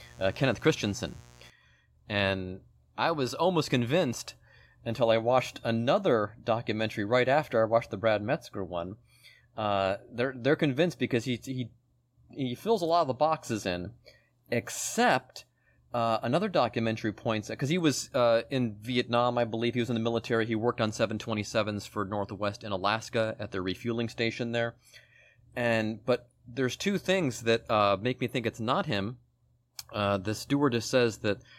uh, Kenneth Christiansen, and I was almost convinced until I watched another documentary right after I watched the Brad Meltzer one. Uh, they're they're convinced because he he he fills a lot of the boxes in, except uh, another documentary points because he was uh, in Vietnam, I believe. He was in the military. He worked on 727s for Northwest in Alaska at their refueling station there. And but there's two things that uh, make me think it's not him. Uh, the stewardess says that